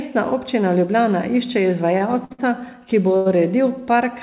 Mestna občina Ljubljana išče izvajalca, ki bo uredil park